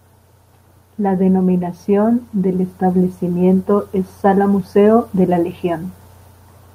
La denominación del establecimiento es Sala-museo de la Legión.